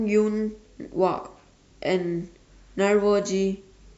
Yoon Wah and Navroji